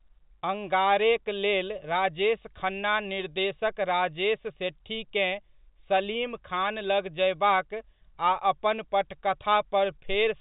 अंगारे'क लेल राजेश खन्ना निर्देशक राजेश सेठीकेँ सलीम खान लग जयबाक आ अपन पटकथा पर फेरसँ